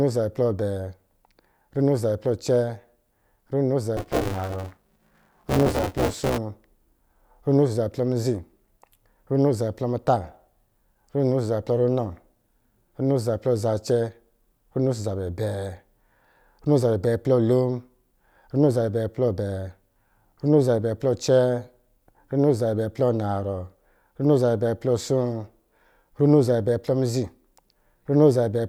ɔsɔ̄ zabɛ plɔ abɛɛ, runo ɔsɔ̄ zabɛ plɔ acɛɛ, runo ɔsɔ̄ zabɛ plɔ anarɔ, runo ɔsɔ̄ zabɛ plɔ asoo, runo ɔsɔ̄ zabɛ plɔ mizi, runo ɔsɔ̄ zabɛ plɔ muta, runo ɔsɔ̄ zabɛ plɔ runɔ, runo ɔsɔ̄ zabɛ plɔ zacɛ, runo ɔsɔ̄ zabɛ abɛɛ, runo ɔsɔ̄ zabɛ abɛɛ plɔ lon, runo ɔsɔ̄ zabɛ abɛɛ plɔ abɛɛ, runo ɔsɔ̄ zabɛ abɛɛ plɔ acɛɛ, runo ɔsɔ̄ zabɛ abɛɛ plɔ anarɔ, runo ɔsɔ̄ zabɛ abɛɛ plɔ asoo, runo ɔsɔ̄ zabɛ abɛɛ plɔ mizi, runo ɔsɔ̄ zabɛ abɛɛ